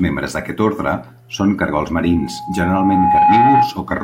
membres d'aquest ordre són caragols marins, generalment carnívors o